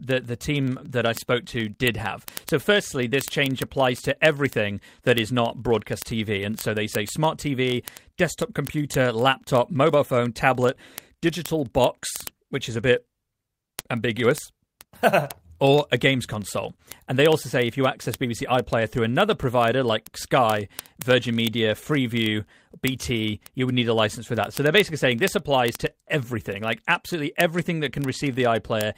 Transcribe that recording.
the the team that I spoke to did have. So, firstly, this change applies to everything that is not broadcast TV, and so they say smart TV, desktop computer, laptop, mobile phone, tablet, digital box, which is a bit ambiguous, or a games console. And they also say if you access BBC iPlayer through another provider like Sky, Virgin Media, Freeview, BT, you would need a license for that. So they're basically saying this applies to everything, like absolutely everything that can receive the iPlayer. If